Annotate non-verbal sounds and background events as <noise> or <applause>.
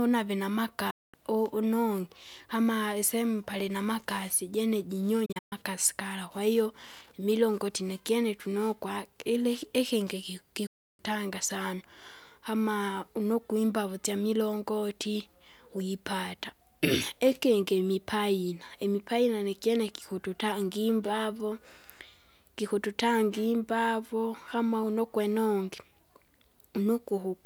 unave namaka u- unongi, kama isemu palinamakasi ijene jinyonya amakasi gala. Kwahiyo, imilongoti nakyene tunokwa ila ikingi ki- kikututanga sana, ama unokwe imbavu syamilongoti, wipata. <noise> Ikingi imipaina, imipaina nikyene kikututanga imbavo, <noise> kikututanga imbavu, kama unokwa inongi, unokwe